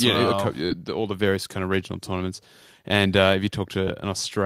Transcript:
So well. all the various kind of regional tournaments. And uh, if you talk to an